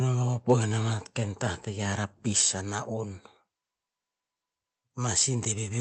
nom a vapopoh nama ken tah taia a rapis a na-on, masin te veveok